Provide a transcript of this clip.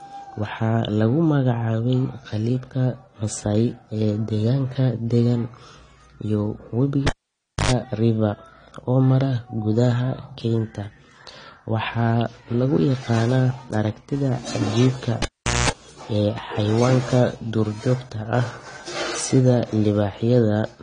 Waxaa lagu magacaabay qabiilka Maasai ee deegaanka deggan iyo webiga River oo mara gudaha keynta. Waxaa lagu yaqaanaa aragtida cajiibka ee xayawaanka duurjoogta ah sida libaaxyada,